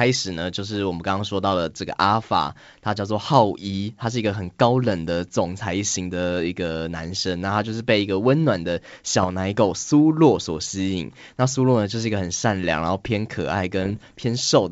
始呢，就是我们刚刚说到的这个阿法，他叫做浩一，他是一个很高冷的总裁型的一个男生，那他就是被一个温暖的小奶狗苏洛所吸引。那苏洛呢，就是一个很善良，然后偏可爱跟偏瘦